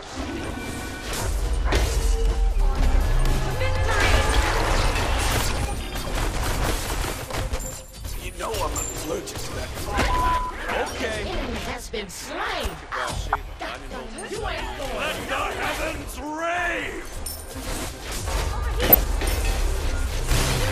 It's real!